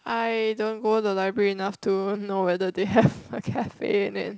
I don't go the library enough to know whether they have a cafe in it